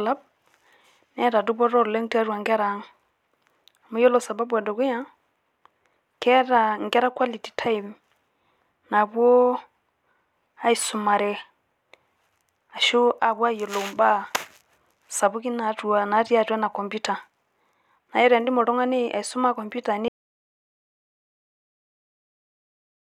lab neeta dupoto oleng tiatua nkera ang. Amu ore sababu e dukuya keeta nkera quality time naapuo aisumare ashu ayiolounye imbaa sapukin natii atua ena computer. Aa tenidim oltung`ani aisuma computer